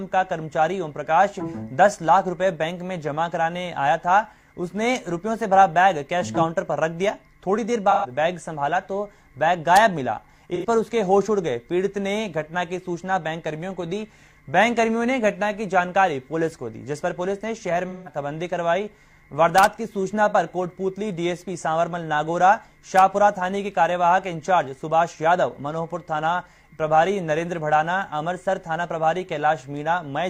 Pump का कर्मचारी ओम प्रकाश दस लाख रुपए बैंक में जमा कराने आया था उसने रुपयों से भरा बैग कैश काउंटर हम्म। पर रख दिया थोड़ी देर बैग संभाला तो बैग गायब मिला पर उसके होश उड़ गए पीड़ित ने घटना की सूचना बैंक कर्मियों को दी बैंक कर्मियों ने घटना की जानकारी पुलिस को दी जिस पर पुलिस ने शहर में नाकाबंदी करवाई वारदात की सूचना पर कोटपुतली डीएसपी सांवरमल नागोरा शाहपुरा थाने के कार्यवाहक इंचार्ज सुभाष यादव मनोहरपुर थाना प्रभारी नरेंद्र भड़ाना अमरसर थाना प्रभारी कैलाश मीणा मय